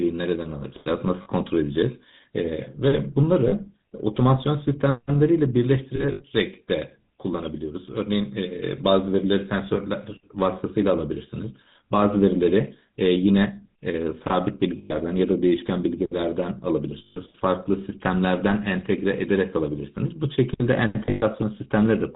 veriyi nereden alacağız, nasıl kontrol edeceğiz? Ee, ve bunları otomasyon sistemleriyle birleştirerek de kullanabiliyoruz. Örneğin e, bazı verileri sensörler vasıtasıyla alabilirsiniz. Bazı verileri e, yine e, sabit bilgilerden ya da değişken bilgilerden alabilirsiniz. Farklı sistemlerden entegre ederek alabilirsiniz. Bu şekilde entegrasyon sistemleri de